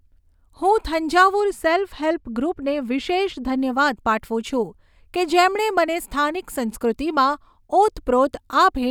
હું Thanjavur self help ગ્રૃપને વિશેષ ધન્યવાદ પાઠવું છું, કે જેમણે મને સ્થાનિક સંસ્કૃતિમાં ઓતપ્રોત આ